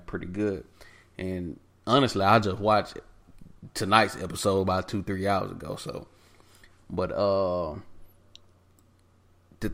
pretty good. And honestly, I just watched tonight's episode about two, three hours ago. So, but uh, the